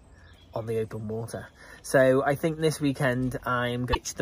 on the open water. So I think this weekend I'm ditch the